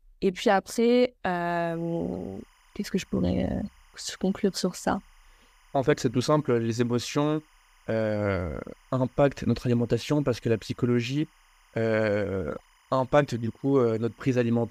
Et puis après, euh, qu'est-ce que je pourrais euh, conclure sur ça En fait, c'est tout simple, les émotions euh, impactent notre alimentation parce que la psychologie impacte du coup notre prise alimentaire.